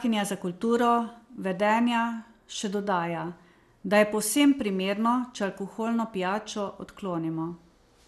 za kulturo vedenja še dodaja, da je povsem primerno, če alkoholno pijačo odklonimo.